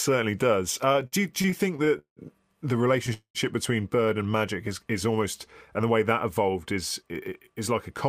certainly does. Uh, do do you think that the relationship between bird and magic is, is almost and the way that evolved is is like a